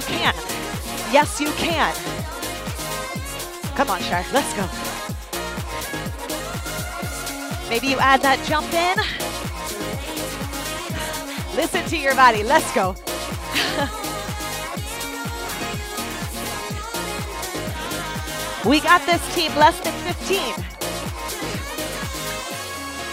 can. Yes, you can. Come on, Shark, let's go. Maybe you add that jump in. Listen to your body, let's go. we got this team, less than 15.